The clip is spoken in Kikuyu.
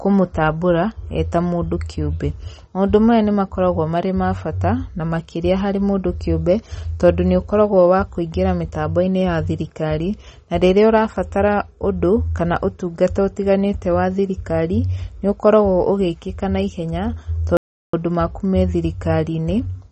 kũmũtambũra, ee ta mũndũ kĩũmbe. Maũndũ maya nĩ makoragwo marĩ ma bata, na makĩria harĩ mũndũ kĩũmbe, tondũ nĩ ũkoragwo wa kũingĩra mĩtambo-inĩ ya thirikari, na rĩrĩa ũrabatara ũndũ, kana ũtungata ũtiganĩte wa thirikari, nĩ ũkoragwo ũgĩkĩka naihenya, tondũ maũndũ maku me thirikari-inĩ,